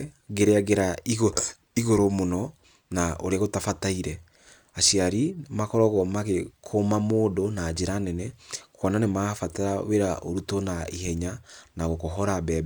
ngĩrĩagĩra igũrũ mũno na ũrĩa gũtabataire. Aciari makoragwo magĩkũma mũndũ na njĩra nene kuona nĩmarabatara wĩra ũrutwo naihenya na gũkohora mbembe